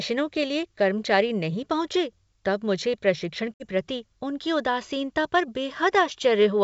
सेशनों के लिए कर्मचारी नहीं पहुँचे तब मुझे प्रशिक्षण प्रति उनकी उदासीनता पर बेहद आश्चर्य